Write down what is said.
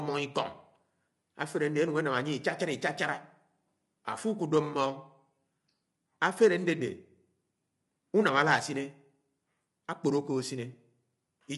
mmóng-monóng ikóng afélé ade enúng enam anye ichachala-icha-chala afo ukúdó mmóng afélé adé uném ala sine,